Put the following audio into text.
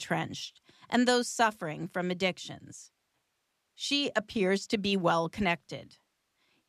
entrenched and those suffering from addictions. She appears to be well connected.